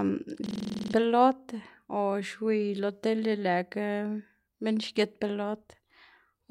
pelot o xwiy lo tele lëꞌkga minn xgit pelot